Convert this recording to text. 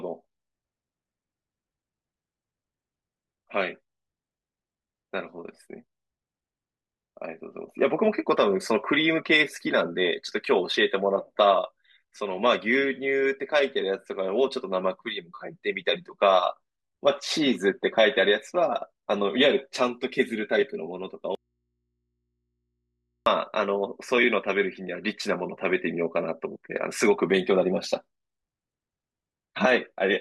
ど。はい。なるほどですね。ありがとうございます。いや、僕も結構多分そのクリーム系好きなんで、ちょっと今日教えてもらった、そのまあ牛乳って書いてあるやつとかをちょっと生クリーム変えてみたりとか、まあチーズって書いてあるやつは、あの、いわゆるちゃんと削るタイプのものとかまあ、あの、そういうのを食べる日にはリッチなものを食べてみようかなと思って、あの、すごく勉強になりました。はい。あれ、